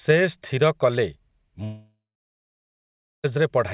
ସେ ସ୍ଥିର କଲେ, କଲେଜ୍‌ରେ ପଢ଼ାଇବେ